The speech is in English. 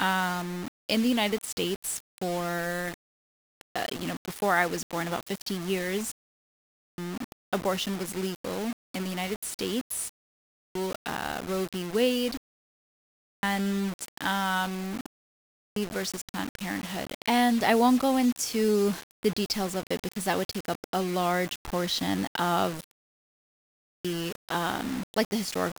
um, in the United States, for uh, you know, before I was born, about fifty years, um, abortion was legal in the United States through uh, Roe v. Wade and um, versus Planned Parenthood. And I won't go into the details of it because that would take up a large portion of the um like the historical